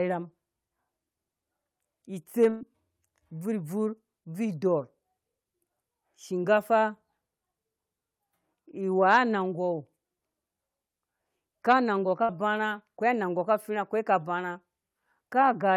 irham itsem bvurbvur bvurdɔrh ushinkafa iwai anangɔ akwai anang gɔ ka bãrhã akwai anang gɔ ka fĩĩrhã kwai ka bãrhã kau agarhe